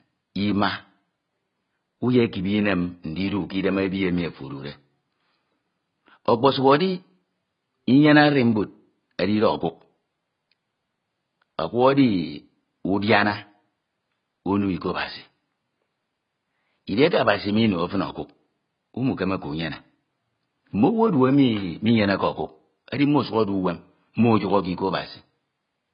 ima, uyekip inem ndidu ke idem ubi emi ojo odude okposuk edi inyene animbud edide ọkuk, ọkuk edi udong ono ikọ Abasi, edieke Abasi minoho fin ọkuk umukemeke unyene mmomu emi minyeneke ọkuk edi mmo esuk edu uwen mmo eyukiro ke iko Abasi,